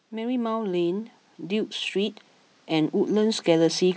Marymount Lane Duke Street and Woodlands Galaxy